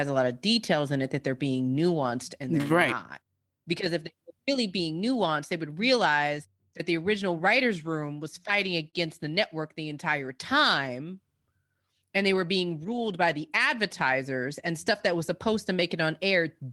a lot of details in it that they're being nuanced and they're right. not. Because if they were really being nuanced, they would realize that the original writer's room was fighting against the network the entire time and they were being ruled by the advertisers and stuff that was supposed to make it on air